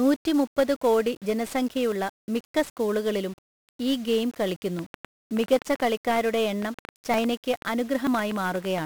നൂറ്റിമുപ്പത് കോടി ജനസംഖ്യയുള്ള മിക്ക സ്കൂളുകളിലും ഈ ഗെയിം കളിക്കുന്നു; മികച്ച കളിക്കാരുടെ എണ്ണം ചൈനയ്ക്ക് അനുഗ്രഹമായി മാറുകയാണ്.